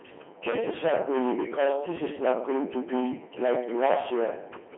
get yourself ready because this is not going to be like last year